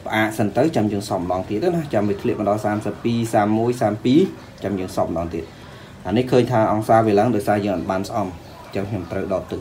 ផ្អាកសិនទៅចាំយើងសមម្ដងទៀតណាចាំវាធ្លាក់មកដល់32 31 32ចាំយើងសមម្ដងទៀតអានេះឃើញថាអង្សាវាឡើងដោយសារយើងអត់បានស្អំអញ្ចឹងខ្ញុំត្រូវដកទឹក